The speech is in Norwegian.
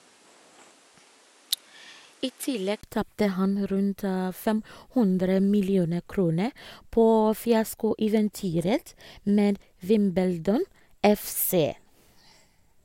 I tillegg tapte han rundt 5 00 millioner kroner på fiaskoeventyret med Wimbledon FC.